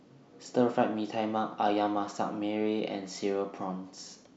Stir Fry Mee Tai Mak Ayam Masak Merah and Cereal Prawns